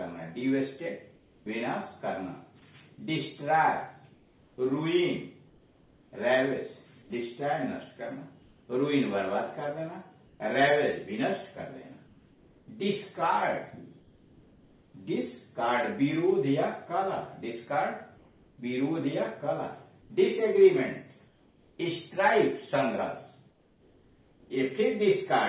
करना डिवेस्टेट विनाश करना डिस्ट्रॉय रूइन रेवेज डिस्ट्रॉय नष्ट करना रूइन बर्बाद कर देना रेवेज विनष्ट कर देना डिस्कार्ड डिस्कार्ड विरोध या कला डिस्कार्ड विरोध या कला डिसएग्रीमेंट स्ट्राइक संघर्ष ये फिर डिस्कार्ड